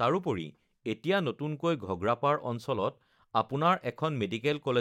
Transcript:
তাৰোপৰি এতিয়া নতুনকৈ ঘগ্ৰাপাৰ অঞ্চলত আপোনাৰ এখন মেডিকেল